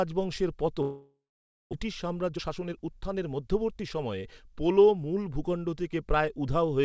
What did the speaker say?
রাজবংশের পতন ব্রিটিশ সাম্রাজ্য শাসনের উত্থানের মধ্যবর্তী সময়ে, পোলো মূল ভূখণ্ড থেকে প্রায় উধাও হয়ে